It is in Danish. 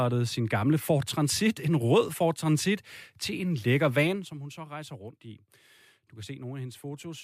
sin gamle Ford Transit, en rød Ford Transit, til en lækker van, som hun så rejser rundt i. Du kan se nogle af hendes fotos,